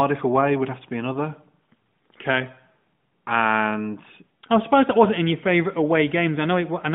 Cardiff away would have to be another. Okay. And. I was surprised that wasn't in your favourite away games. I know it. I